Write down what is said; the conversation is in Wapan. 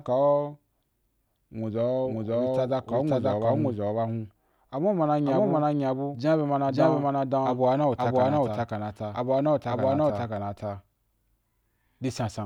kau nwuza’u, uri tsaza kau nwuza ba hun, ama u mana nyabu jinya bya ba na dan abua y tsa ka na tsa abua u tsaka na tsa